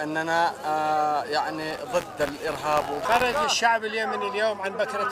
وبأننا آه، يعني ضد الإرهاب خرج الشعب اليمني اليوم عن بكرة